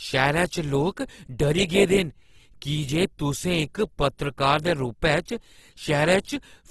शैह्‌रै च लोक डरी गेदे न की जे तुसें इक पत्रकार दे रूपै च शैह्‌रै च